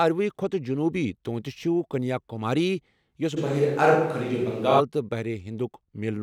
ساروی کھوتہٕ جنوبی تونٛتھ چھِ کنیا کُماری یوٚس بَحیرہ عرب، خلیج بنگال تہٕ بحر ہندُک میلنُک